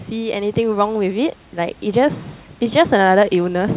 see anything wrong with it like it just it's just another illness